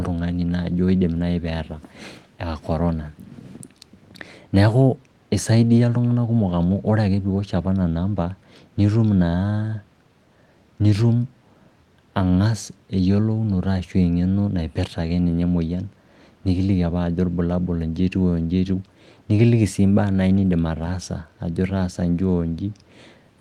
loltungani oidim naai peeta aa Corona Neaku isaidia iltunganak kumok amu orake piiwosh apa nena amba nitum naa nitum angas enyiolounoto naipirhta akeninye emuoyian nikiliki apa ilbulabul ajo n'jietiu oo nji nikiliki sii naai imbaa niidim ataasa n'ji on'ji